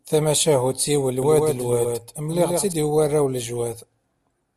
Tamacahut-iw lwad lwad mliɣ-tt-id i warraw n lejwad.